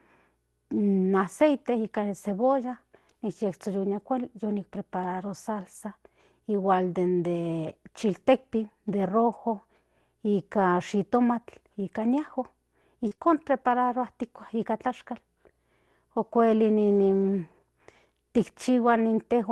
aceite nika cenbolla niyekstoyonia kuali prepararua salsa igual den de chiltekpin de rojo nika shitomatl nika ijkon prepararua nika tlashkal okuel ktikchihuan intejuan